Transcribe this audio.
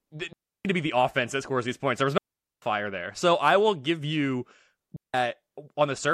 it need to be the offense that scores these points. There was no qualifier there. So I will give you that on the surface,